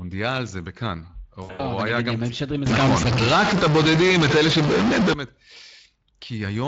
מונדיאל זה בכאן, או לא, אבל נגיד, גם... הם משדרים איזה נכון, כמה משחקים. רק את הבודדים, את אלה שבאמת, באמת. כי היום